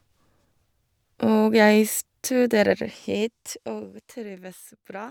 Og jeg studerer hit og trives bra.